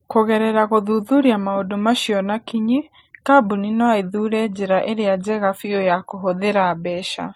Kũgerera gũthuthuria maũndũ macio na kinyi, kambuni no ithure njĩra ĩrĩa njega biũ ya kũhũthĩra mbeca.